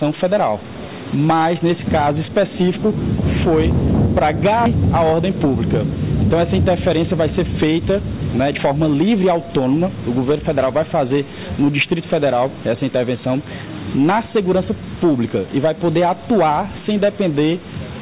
federal, mas nesse caso específico foi para garantir a ordem pública. Então essa interferência vai ser feita né, de forma livre e autônoma. O governo federal vai fazer no Distrito Federal essa intervenção na segurança pública e vai poder atuar sem depender